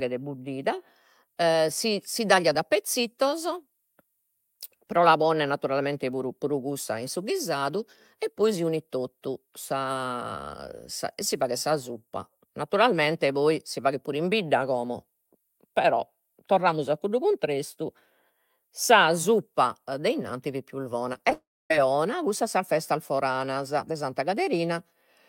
buddida, e si tagliat a pezzittos pro la ponner naturalmente puru puru cussa in su ghisadu e poi si unit totu, sa e si faghet sa suppa, naturalmente poi si faghet puru in bidda como, però, torramus a cuddu cuntrestu, sa suppa de innanti fit pius bona, est 'ona cussa de sas festas foranas, de Santa Caderina